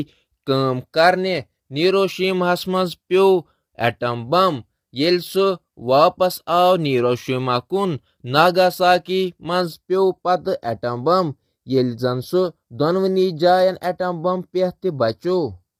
منٛز روزان تہٕ تمہٕ وقتہٕ کوٚر ہیروشیما ہنٛد سفر تمہٕ وقتہٕ ییلہٕ ایٹم بم تتہٕ تراونہٕ آو۔ اَمہِ پتہٕ ناگاساکی واپس یِنہٕ پتہٕ وُچھ تٔمۍ بیٛاکھ ایٹم بم دھماکہٕ۔ قٲبلِ ذِکِر کَتھ چھِ یہِ زِ سُہ روٗد دۄشوٕنی مُقامَن پٮ۪ٹھ بےٚ